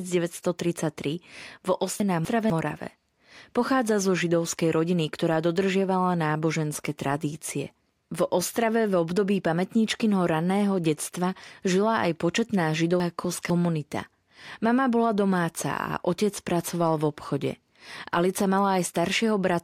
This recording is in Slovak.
1933 v Ostrave na Morave. Pochádza zo židovskej rodiny, ktorá dodržiavala náboženské tradície. V Ostrave v období pamätníčkinho raného detstva žila aj početná židovská komunita. Mama bola domáca a otec pracoval v obchode. Alica mala aj staršieho brata